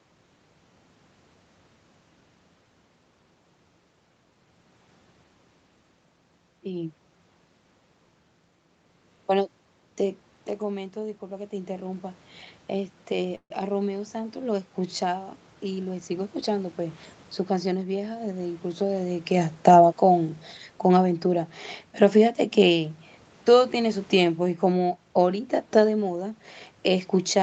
Bueno, te, te comento, disculpa que te interrumpa. Este, a Romeo Santos lo escuchaba y lo sigo escuchando, pues, sus canciones viejas, desde, incluso desde que estaba con, con Aventura. Pero fíjate que todo tiene su tiempo y como ahorita está de moda escuchar